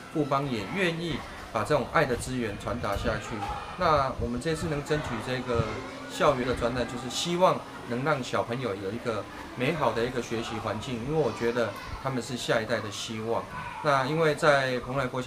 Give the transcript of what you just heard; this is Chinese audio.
富邦也愿意把这种爱的资源传达下去。那我们这次能争取这个校园的专案，就是希望能让小朋友有一个。美好的一个学习环境，因为我觉得他们是下一代的希望。那因为在蓬莱国